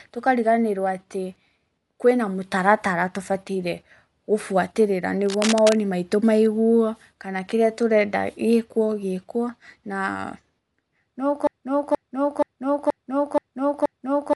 tũkariganĩrwo atĩ kwĩna mũtaratara tũbataire gũbũatĩrĩra nĩ guo mawoni maitĩ maiguuo kana kĩrĩa tũrenda gĩĩkwo gĩkwo, na nĩ ũkoraga